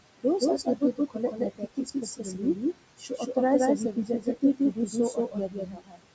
those unable to collect their tickets personally should authorise A representative to do so on their behalf